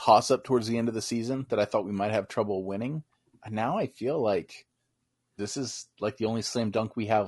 toss up towards the end of the season that I thought we might have trouble winning. And now I feel like this is like the only slam dunk we have